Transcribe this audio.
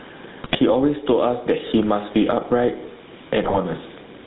he always told us that he must be upright and honest